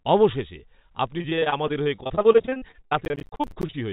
অবশেষে! আপনি যে আমাদের হয়ে কথা বলেছেন তাতে আমি খুব খুশি